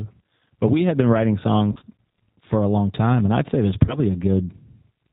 but we had been writing songs for a long time, and I'd say there's probably a good.